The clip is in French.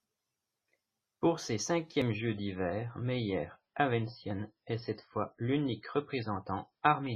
Pour ses cinquièmes Jeux d'hiver, Mher Avanesyan est cette fois l'unique représentant arménien.